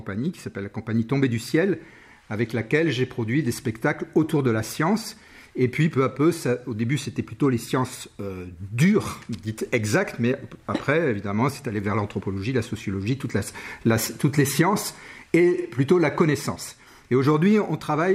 compagnie qui s'appelle la compagnie Tombée du Ciel, avec laquelle j'ai produit des spectacles autour de la science et puis peu à peu, ça, au début c'était plutôt les sciences euh, dures, dites exactes, mais après évidemment c'est allé vers l'anthropologie, la sociologie, la, toutes les sciences et plutôt la connaissance. Et aujourd'hui on travaille